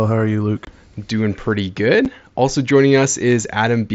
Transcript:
How are you, Luke? Doing pretty good. Also joining us is Adam